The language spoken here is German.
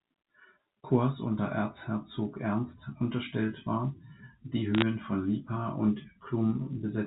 Korps unter Erzherzog Ernst unterstellt war, die Höhen von Lipa und Chlum besetzt